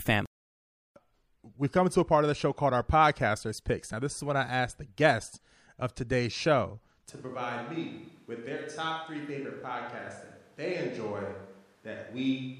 family we've come to a part of the show called our podcasters picks. Now, this is when I ask the guests of today's show to provide me with their top three favorite podcasts that they enjoy that we